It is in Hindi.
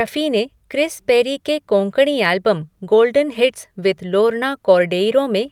रफ़ी ने क्रिस पेरी के Konkani album Golden Hits with Lorna Cordeiro में